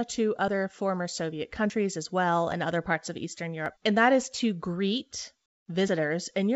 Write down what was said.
to other former Soviet countries as well and other parts of Eastern Europe. And that is to greet visitors in